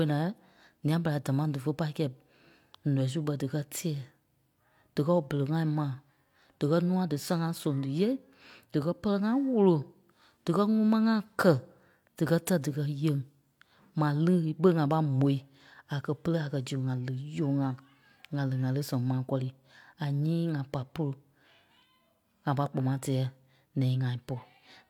la, nia-pɛlɛɛ damaa dífe pâi kɛi nɔii su bɛi díkɛ tɛɛ. Díkɛ bere ŋa mai, díkɛ nûa dí sãaŋa soŋ díyee, díkɛ pɛrɛ ŋai wolo, díkɛ ŋuma ŋai kɛ́, díkɛ tɛ díkɛ yeŋ. Mai li ɓé ŋa pâi mó. A kɛ́ pere a kɛ́ zu ŋa li yɔɔ-ŋa. Ŋa li ŋa li sɛŋ maa kɔri. A nyii ŋa pa polu ŋa pâi kpɔ maa tɛɛ ǹɛ-ŋai pɔ́.